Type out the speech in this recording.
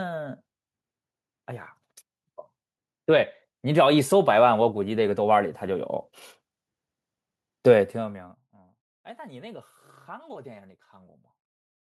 万，哎呀，对，你只要一搜百万，我估计这个豆瓣里它就有，对，挺有名，嗯，哎，那你那个韩国电影你看过吗？